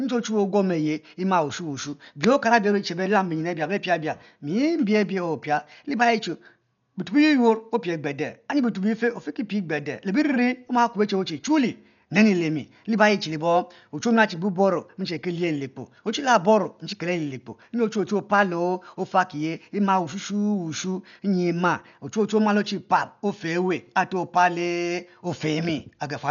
nyi ochuwue oboro ye ema wushu wushu bie okara berue chie belamo binyi bepie abia mi mbi-arbie opia ayi che bituel bi yuyur opie gbede bet ofe ki pie gbede oma kuor bechi abue chi chuli i yurr le mi liba ayi che libong ochuwue ami laba boro nchikel ke lie ayi kpo nyi ochuwue oboro ofakiyi ema wushu shu wushu nyi ma ochuwue tue omalochipal ewe are opalle ofoni agafualo